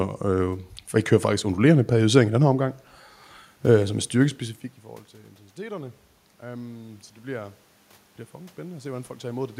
under, øh, vi kører faktisk undulerende periodisering i den her omgang, øh, som er styrkespecifik i forhold til intensiteterne. Um, så det bliver, det bliver fucking spændende at se, hvordan folk tager imod det. Det